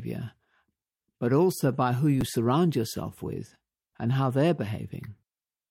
but also by who you surround yourself with and how they're behaving.